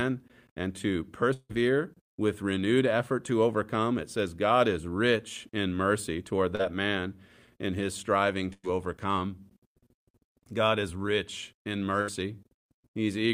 and to persevere with renewed effort to overcome, it says God is rich in mercy toward that man in his striving to overcome. God is rich in mercy. He's